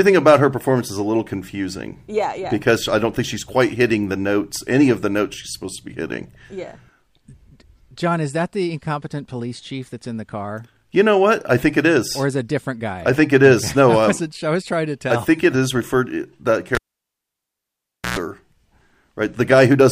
everything about her performance is a little confusing. Yeah, yeah. Because I don't think she's quite hitting the notes, any of the notes she's supposed to be hitting. Yeah. John, is that the incompetent police chief that's in the car? You know what? I think it is. Or is it a different guy? I think it is. No, I, uh, was, I, was, trying to tell. I think it is referred. That character right? The guy who doesn't.